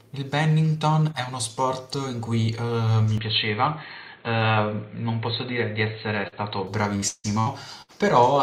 Il badminton è uno sport in cui eh, mi piaceva, eh, non posso dire di essere stato bravissimo, però